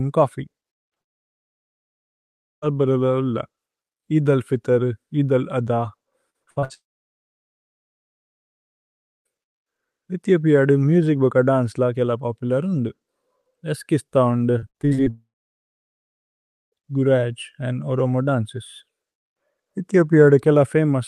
Coffee. Words. Eid al Fitr, Eid al Adha, ഫസിക, Ethiopia's music and ദന്ചേ are popular. There are eskista, tigita, gurage, and Oromo dances. Ethiopia's famous